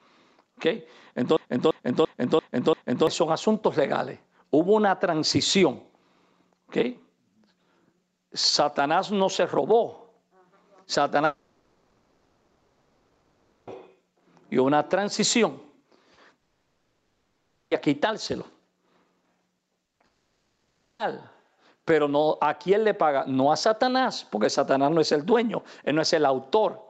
Entonces, son asuntos legales. Hubo una transición. Satanás no se robó Satanás Y una transición. quitárselo. pagar. Pero no, ¿a quién le paga? No a Satanás, porque Satanás no es el dueño, él no es el autor,